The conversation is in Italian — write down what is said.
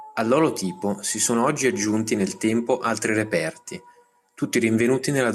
All'olotipo si sono oggi aggiunti nel tempo altri reperti, tutti rinvenuti nella